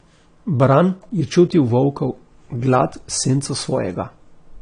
Bran je čutil volkov glad, senco svojega.